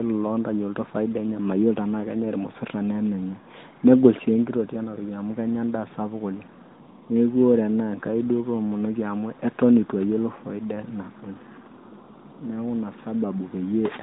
ilootayioloita fadia enye mayiolo tenaa kenyai irmosorr enaa menyai negol sii enkitotio ena toki amu kenya endaa sapuk oleng' neeku ore ena Enkai duo kiomonoki amu eton itu ayiolou faida ena toki naa ina sababu peyie